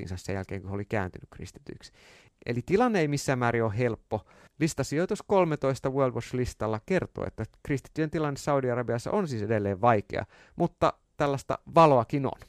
sen jälkeen, kun oli kääntynyt kristityksi. Eli tilanne ei missään määrin ole helppo. Listasijoitus 13 World Watch-listalla kertoo, että kristittyjen tilanne Saudi-Arabiassa on siis edelleen vaikea, mutta tällaista valoakin on.